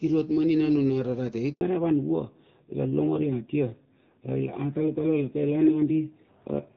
kiriot manina nuna na rarate, ai tar avan vua, la longor ia tia, a talatala la ke laen nangandi,